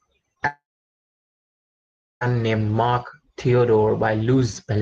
son named Marc Theodore by Luz